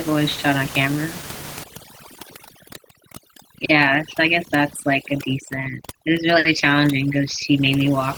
I've always shot on cameras. Yeah, so I guess that's like a decent. It was really challenging because she made me walk